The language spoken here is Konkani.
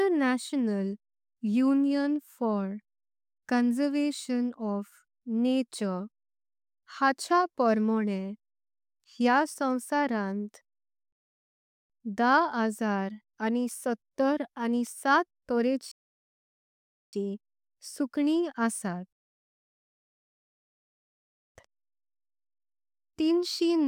International union for conservation of nature I U C N. हाच्या पोरमोंणें ह्या सोव्सारांत दहा हजार आणी सत्तर आणी। साठ्चे सुकणी असात तीनशे